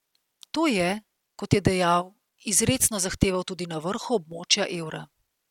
To je, kot je dejal, izrecno zahteval tudi na vrhu območja evra.